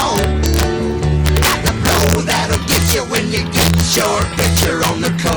blown. Like the blow that'll get you when you get your picture on the